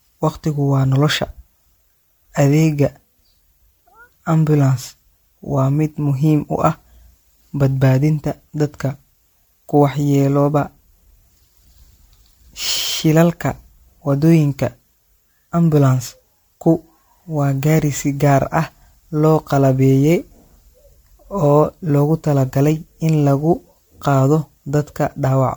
waqtigu waa nolosha. Adeegga ambulance waa mid muhiim u ah badbaadinta dadka ku waxyeellooba shilalka waddooyinka. Ambulance-ku waa gaari si gaar ah loo qalabeeyey oo loogu talagalay in lagu qaado dadka dhaawacmay